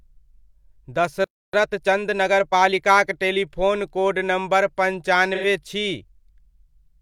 दसरथचन्द नगरपालिकाक telephone code number पन्चानबे छी।